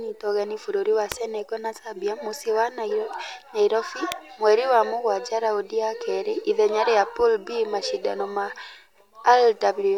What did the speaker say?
kũnyita ũgeni bũrũri wa senegal na zambia mũciĩ wa nyairobi mweri wa mũgwaja raundi ya kerĩ ithenya rĩa pool b mashidano ma rwc